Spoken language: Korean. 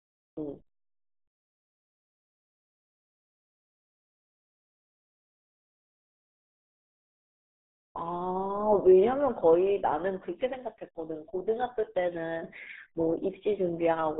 응. 아, 왜냐면 거의 나는 그렇게 생각했거든. 고등학교 때는 뭐 입시 준비하고